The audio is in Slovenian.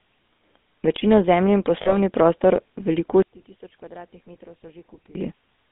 Večino zemlje in poslovni prostor velikosti tisoč kvadratnih metrov so že kupili.